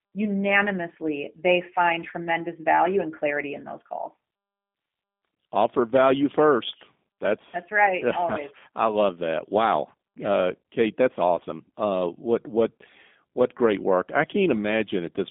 unanimously, they find tremendous value and clarity in those calls. Offer value first. That's that's right. Always. I love that. Wow. Yeah. Uh, Kate, that's awesome. Uh, what what what great work. I can't imagine at this